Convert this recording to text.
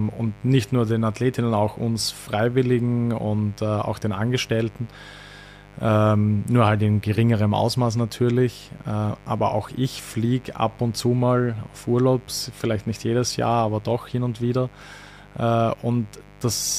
und nicht nur den Athletinnen, auch uns Freiwilligen und äh, auch den Angestellten. Ähm, nur halt in geringerem Ausmaß natürlich. Äh, aber auch ich fliege ab und zu mal auf Urlaubs, vielleicht nicht jedes Jahr, aber doch hin und wieder. und das,